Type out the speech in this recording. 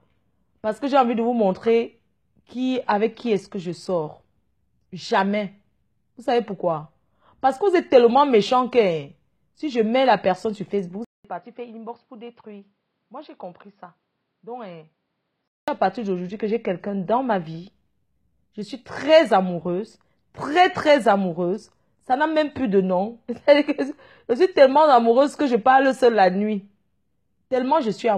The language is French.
Parce que j'ai envie de vous montrer qui, avec qui est-ce que je sors. Jamais. Vous savez pourquoi Parce que vous êtes tellement méchant que si je mets la personne sur Facebook, vous allez partir faire inbox pour détruire. Moi, j'ai compris ça. Donc, hein, Sachez à partir d'aujourd'hui que j'ai quelqu'un dans ma vie. Je suis très amoureuse, très très amoureuse. Ça n'a même plus de nom. je suis tellement amoureuse que je parle seule la nuit. Tellement je suis